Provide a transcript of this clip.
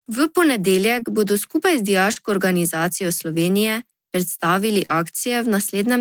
V ponedeljek bodo skupaj z Dijaško organizacijo Slovenije predstavili akcije v naslednjem